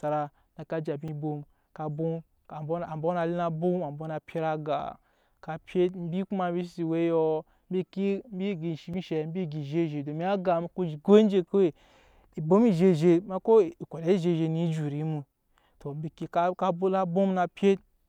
enasaraa ka ja embiobom, ambɔ ambɔɔ na nuna pyet agaa ka pyet embi gan ezhet ezhet domin a gaa emu kugo enje kawai aboma ezhet ezhet na kawai abwoma ezhete ezhet ne ke jut emu to embi bomna bom na pyet